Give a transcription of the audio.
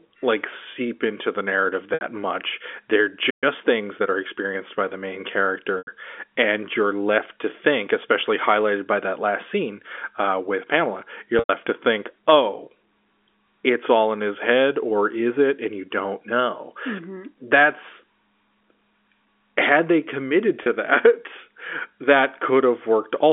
like seep into the narrative that much. They're just things that are experienced by the main character, and you're left to think, especially highlighted by that last scene uh, with Pamela, you're left to think, oh, it's all in his head, or is it? And you don't know. Mm-hmm. That's had they committed to that, that could have worked